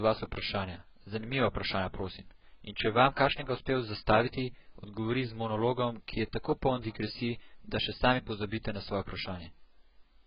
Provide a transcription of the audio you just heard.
vas vprašanja, zanimiva vprašanja, prosim, in če vam kakšnega uspe zastaviti, odgovori z monologom, ki je tako poln digresij, da še sami pozabite na svoje vprašanje.